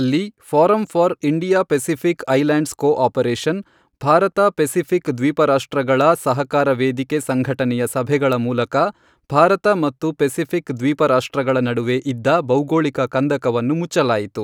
ಅಲ್ಲಿ Forum for India Pacific Islands Cooperation Bharat Pacific ದ್ವೀಪರಾಷ್ಟ್ರಗಳ ಸಹಕಾರ ವೇದಿಕೆ ಸಂಘಟನೆಯ ಸಭೆಗಳ ಮೂಲಕ ಭಾರತ ಮತ್ತು ಪೆಸಿಫಿಕ್ ದ್ವೀಪರಾಷ್ಟ್ರಗಳ ನಡುವೆ ಇದ್ದ ಭೌಗೋಳಿಕ ಕಂದಕವನ್ನು ಮುಚ್ಚಲಾಯಿತು.